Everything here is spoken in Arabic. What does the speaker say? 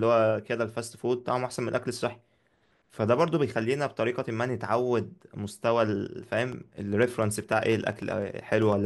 هو كده الفاست فود طعمه أحسن من الأكل الصحي فده برضو بيخلينا بطريقة ما نتعود مستوى ال- فاهم الريفرنس بتاع إيه الأكل آه، حلو ولا